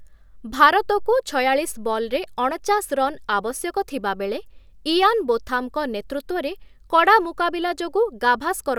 ଭାରତକୁ ଛୟାଳିଶ ବଲ୍‌ରେ ଅଣଚାଶ ରନ୍ ଆବଶ୍ୟକ ଥିବାବେଳେ, ଇଆନ ବୋଥାମଙ୍କ ନେତୃତ୍ୱରେ କଡ଼ା ମୁକାବିଲା ଯୋଗୁଁ ଗାଭାସ୍କରଙ୍କୁ